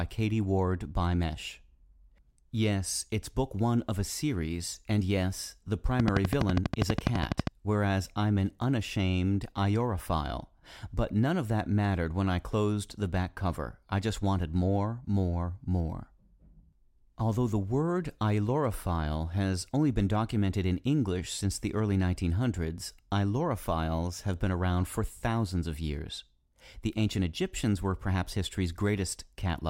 Katie Ward Beim-Esche. Yes, it's book one of a series, and yes, the primary villain is a cat, whereas I'm an unashamed ailurophile. But none of that mattered when I closed the back cover. I just wanted more, more, more. Although the word ailurophile has only been documented in English since the early 1900s, ailurophiles have been around for thousands of years. The ancient Egyptians were perhaps history's greatest cat